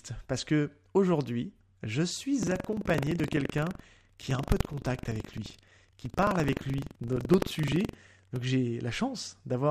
parce que aujourd'hui, je suis accompagné de quelqu'un qui a un peu de contact avec lui, qui parle avec lui d'autres sujets donc j'ai la chance d'avoir.